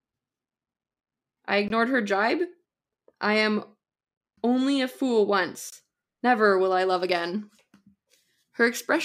I ignored her jibe. I am only a fool once. Never will I love again. Her expression